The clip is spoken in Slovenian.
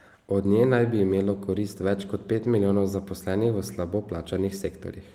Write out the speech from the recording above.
Od nje naj bi imelo korist več kot pet milijonov zaposlenih v slabo plačanih sektorjih.